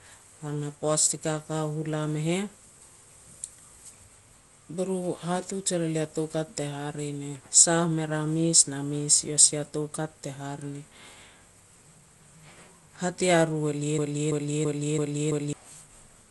Hare na poats ti kaka u lam e heh, be ru hatuj er elia toukat te hare na te sah me ria mes na mes, eiau sia toukat te hare na hat ia ru elia